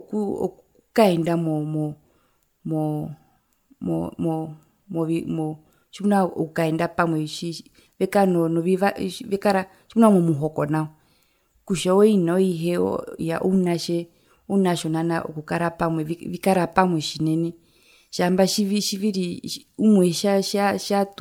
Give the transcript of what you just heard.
okukaenda mo mo mo mo mo movi mo tjimuna okukaenda pamwe tji tji vekara novi vekara tjimuna momuhoko nao okutja oina oihe ounatje ounatjona nao okukara pamwe vikara pamwe tjinene tjamba tji tji tjiviri umwe tjatja tjatu